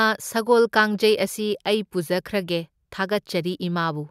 ꯏꯃꯥ ꯁꯒꯣꯜ ꯀꯥꯡꯖꯩ ꯥꯑꯁꯤ ꯑꯩ ꯄꯨꯖꯈ꯭ꯔꯒꯦ, ꯊꯥꯒꯠꯆꯔꯤ ꯏꯃꯥꯕꯨ꯫